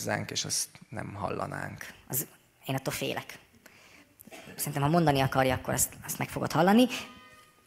hozzánk, és azt nem hallanánk. Az, én attól félek szerintem ha mondani akarja, akkor azt, azt meg fogod hallani.